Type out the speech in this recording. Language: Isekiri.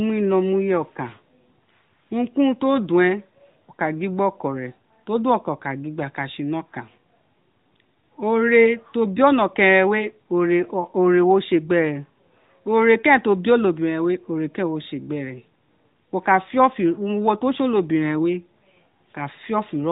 mi ino mu tere gbe oka urun ki urun to don uwo wo ka gin gbe ọkọ ne tio dọn ọkọ wo ka gin gbe rẹ aghan ka sé ino kanyore tiobi ọnọkẹrẹn we oré wo sé gbe re oré kẹrẹn ti obi onobiren wé oné keren o sé gbẹrẹ wo ka fẹ ọfọ uwo ti o sé onobiren wé wo ka fẹ ofo ira